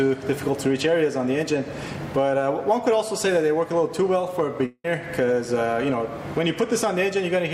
difficult to reach areas on the engine. But uh, one could also say that they work a little too well for a beginner because, uh, you know, when you put this on the engine, you're going to